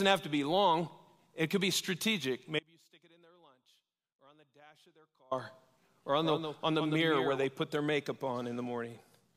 have to be long, it could be strategic. Maybe car or on the, on the mirror where they put their makeup on in the morning.